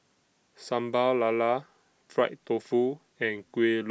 Sambal Lala Fried Tofu and Kueh